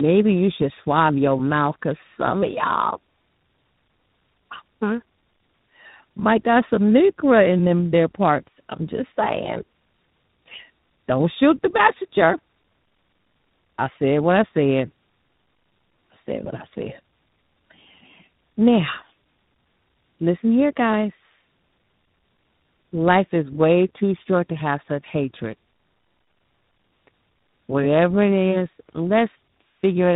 Maybe you should swab your mouth because some of y'all might got some nuclear in them their parts. I'm just saying. Don't shoot the messenger. I said what I said. I said what I said. Now, listen here, guys. Life is way too short to have such hatred. Whatever it is, let's figure it